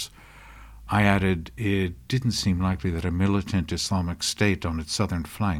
I added, it didn't seem likely that a militant Islamic state on its southern flank